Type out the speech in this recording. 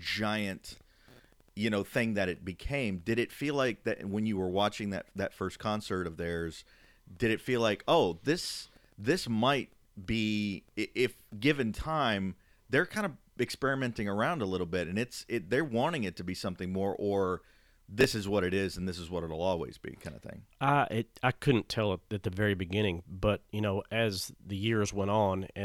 giant you know thing that it became did it feel like that when you were watching that that first concert of theirs did it feel like oh this this might be if given time they're kind of experimenting around a little bit and it's it they're wanting it to be something more or this is what it is and this is what it'll always be kind of thing i it, i couldn't tell it at the very beginning but you know as the years went on